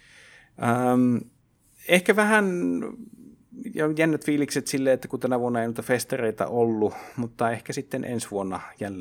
Ähm, ehkä vähän ja jännät fiilikset silleen, että kun tänä vuonna ei noita festereitä ollut, mutta ehkä sitten ensi vuonna